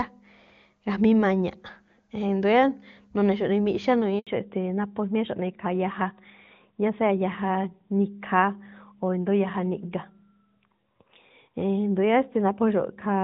gajmíí maña̱ꞌ. E̱ndo̱ yáá, nu̱ne̱xo̱ꞌ ne̱ miꞌxá, nu̱ñi̱íxo̱ꞌ, e̱ste̱e̱, napho jmiáxo̱ꞌ ne̱ khaa yaja, ya sea yaja nikhaa, o e̱ndo̱ó yaja niꞌga̱. E̱ndo̱ yáá naphoxo̱ꞌ, e̱ste̱, khaa